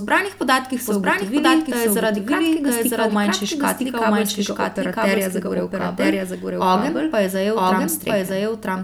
Po zbranih podatkih so ugotovili, da je zaradi kratkega stika v manjši škatli kabelskega operaterja zagorel kabel, ogenj pa je zajel tram